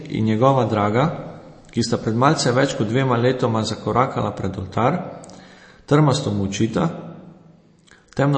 in njegova draga, ki sta pred malce več kot dvema letoma zakorakala pred oltar, trmasto molčita,